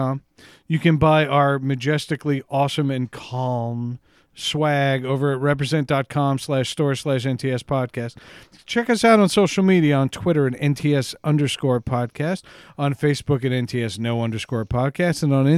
You can buy our majestically awesome and calm swag over at represent.com slash store slash NTS podcast. Check us out on social media on Twitter at NTS underscore podcast, on Facebook at NTS no underscore podcast, and on